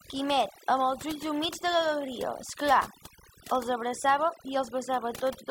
Quimet, amb els ulls humits, de l'alegria, és clar!, els abraçava i els besava a tots